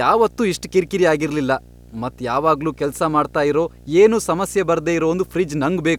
ಯಾವತ್ತೂ ಇಷ್ಟ್ ಕಿರ್ಕಿರಿ ಆಗಿರ್ಲಿಲ್ಲ. ಮತ್ ಯಾವಾಗ್ಲೂ ಕೆಲ್ಸ ಮಾಡ್ತಾ ಇರೋ ಏನೂ ಸಮಸ್ಯೆ ಬರ್ದೇ ಇರೋ ಒಂದ್ ಫ್ರಿಜ್ ನಂಗ್